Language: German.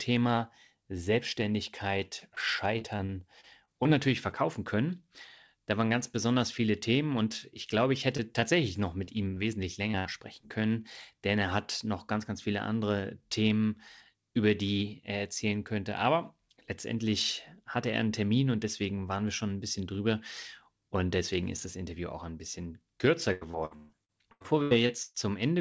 Thema Selbstständigkeit, Scheitern und natürlich verkaufen können. Da waren ganz besonders viele Themen und ich glaube, ich hätte tatsächlich noch mit ihm wesentlich länger sprechen können, denn er hat noch ganz, ganz viele andere Themen, über die er erzählen könnte. Aber letztendlich hatte er einen Termin und deswegen waren wir schon ein bisschen drüber und deswegen ist das Interview auch ein bisschen kürzer geworden. Bevor wir jetzt zum Ende